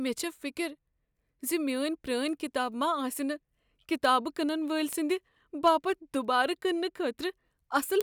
مےٚ چھ فکر ز میٛٲنہِ پرٛٲنۍ کتاب ما آسنہٕ كتابہٕ كنن وٲلۍ سٕنٛدِ باپت دُبارٕ كنٛنہٕ خٲطرٕ اصل